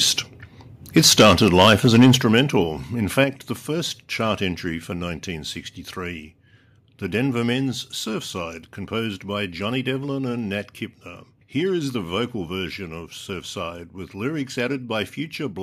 least. It started life as an instrumental, in fact, the first chart entry for 1963. The Denvermen's Surfside, composed by Johnny Devlin and Nat Kipner. Here is the vocal version of Surfside, with lyrics added by future